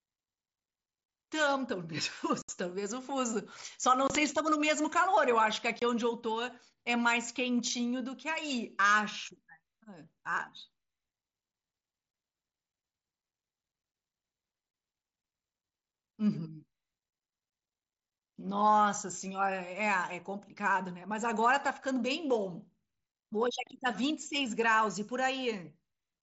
Tam, tam, mesmo fuso, tam, mesmo fuso. Só não sei se estamos no mesmo calor. Eu acho que aqui onde eu tô é mais quentinho do que aí. Acho. né? Ah, Acho. Uhum. Nossa senhora, é, é complicado, né? Mas agora tá ficando bem bom. Hoje aqui tá 26 graus e por aí.